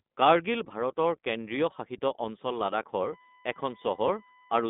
কাৰ্গিল ভাৰতৰ কেন্দ্ৰীয় শাসিত অঞ্চল লাডাখৰ এখন চহৰ আৰু